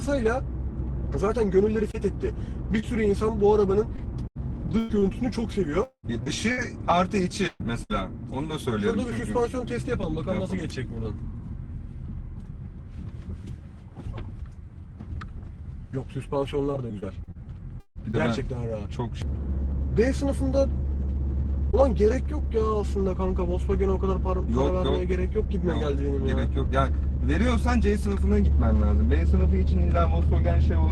kasayla zaten gönülleri fethetti. Bir sürü insan bu arabanın dış görüntüsünü çok seviyor. dışı artı içi mesela. Onu da söylüyorum. Şurada bir çünkü. süspansiyon testi yapalım. Bakalım Yapalım. nasıl geçecek buradan. Yok süspansiyonlar da güzel. Bir de Gerçekten rahat. Çok... B sınıfında Ulan gerek yok ya aslında kanka Volkswagen'e o kadar para, para Yok, vermeye yok. gerek yok gibime geldi benim ya. Gerek yok. Ya veriyorsan C sınıfına gitmen lazım. B sınıfı için illa Volkswagen şey